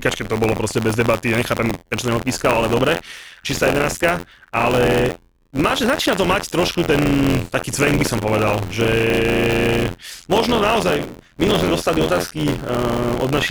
šmikačke, to bolo proste bez debaty. Ja nechápem, prečo neodpískal, ale dobre. Čistá jedenáctka, Ale že začína to mať trošku ten taký cvenk, by som povedal, že možno naozaj, minule sme dostali otázky uh, od našich